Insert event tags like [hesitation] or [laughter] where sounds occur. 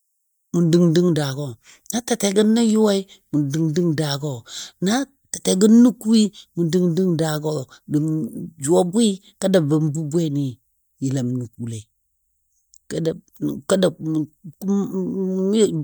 mʊ dəng dəng daagɔ, na tɛtɛgɔ nəkuui, mʊn dəng dəng daagɔ dəng jʊ a bwɨ kada ben bə bwenɨ yəlam nəkuule [hesitation] mi